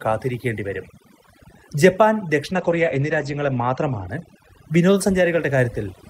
കാത്തിരിക്കേണ്ടി വരും ജപ്പാൻ ദക്ഷിണ കൊറിയ എന്നീ രാജ്യങ്ങളെ മാത്രമാണ് വിനോദസഞ്ചാരികളുടെ കാര്യത്തിൽ